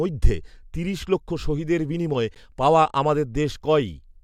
মইধ্যে তিরিশ লক্ষ শহীদের বিনিময়ে পাওয়া আমাদের দেশ কই